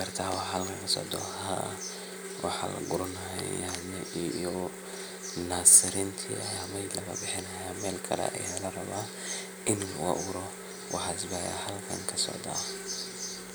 karta waxa halkan kasocdo, haa waxa lagurani haya nyanya iyo nasirinta aya mesh lagabihini haya, melkale aya larawaa ini laguaburo, waxas aya halkan kasocda.